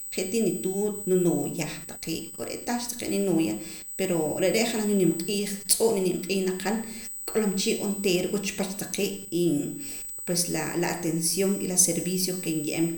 je' tii nituut nunooya taqee' kore'eet tah cha taqee' ninooya pero re're' janaj ninimq'iij tz'oo' ninimq'iij naq han nk'olom chii onteera wuchpach taqee' y pues la atención y la servicio ke nye'em